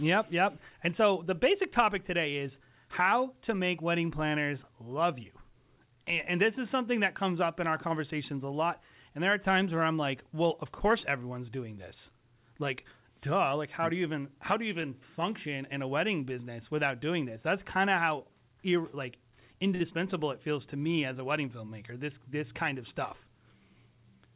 Yep, yep. And so the basic topic today is how to make wedding planners love you. And, and this is something that comes up in our conversations a lot. And there are times where I'm like, well, of course everyone's doing this. Like, duh, like how do you even how do you even function in a wedding business without doing this? That's kind of how like indispensable it feels to me as a wedding filmmaker. This this kind of stuff.